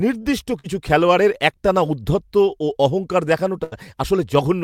নির্দিষ্ট কিছু খেলোয়াড়ের একটানা ঔদ্ধত্য ও অহংকার দেখানোটা আসলে জঘন্য